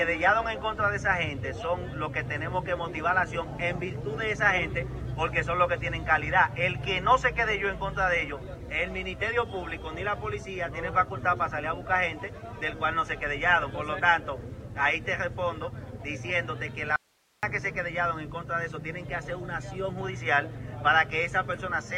querellaron en contra de esa gente son los que tenemos que motivar la acción en virtud de esa gente, porque son los que tienen calidad. El que no se quede yo en contra de ellos, el Ministerio Público ni la policía tienen facultad para salir a buscar gente del cual no se querellaron. Por lo tanto, ahí te respondo diciéndote que las que se querellaron en contra de eso tienen que hacer una acción judicial para que esas personas